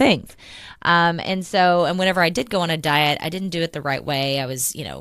things. Um, and so, and whenever I did go on a diet, I didn't do it the right way. I was, you know,